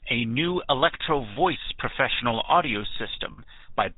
A new Electro-Voice professional audio system by